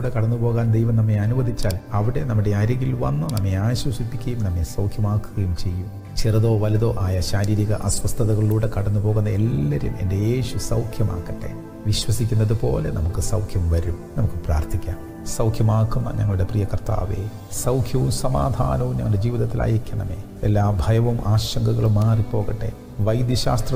കടന്നുപോകാൻ ദൈവം നമ്മെ അനുവദിച്ചാൽ അവിടെ നമ്മുടെ അരികിൽ വന്ന് നമ്മെ ആശ്വസിപ്പിക്കുകയും നമ്മെ സൗഖ്യമാക്കുകയും ചെയ്യും ചെറുതോ വലുതോ ആയ ശാരീരിക അസ്വസ്ഥതകളിലൂടെ കടന്നു പോകുന്ന എല്ലാവരും എൻ്റെ യേശു സൗഖ്യമാക്കട്ടെ വിശ്വസിക്കുന്നത് പോലെ നമുക്ക് സൗഖ്യം വരും നമുക്ക് പ്രാർത്ഥിക്കാം സൗഖ്യമാക്കുന്ന ഞങ്ങളുടെ പ്രിയ കർത്താവെ സൗഖ്യവും സമാധാനവും ഞങ്ങളുടെ ജീവിതത്തിൽ അയക്കണമേ എല്ലാ ഭയവും ആശങ്കകളും മാറിപ്പോകട്ടെ വൈദ്യശാസ്ത്രത്തെ